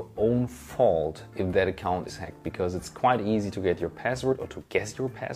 own fault if that account is hacked because it's quite easy to get your password or to guess your